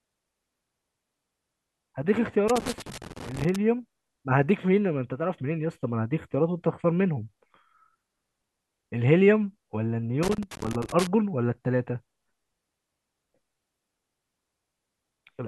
هديك اختيارات اسمع الهيليوم ما هديك منين ما انت تعرف منين يا اسطى ما انا هديك اختيارات وانت تختار منهم الهيليوم ولا النيون ولا الأرجون ولا التلاتة